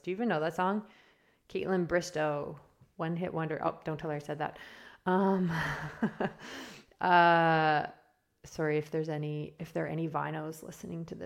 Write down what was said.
do you even know that song kaitlyn bristowe one hit wonder oh don't tell her i said that um uh sorry if there's any if there are any vinos listening to